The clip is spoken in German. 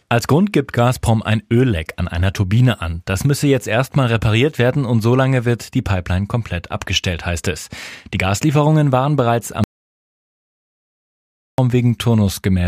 Als Grund gibt Gazprom ein Ölleck an einer Turbine an. Das müsse jetzt erstmal repariert werden und solange wird die Pipeline komplett abgestellt, heißt es. Die Gaslieferungen waren bereits am wegen turnusgemäßer